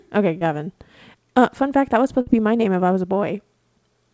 Okay, Gavin. Uh, fun fact that was supposed to be my name if I was a boy.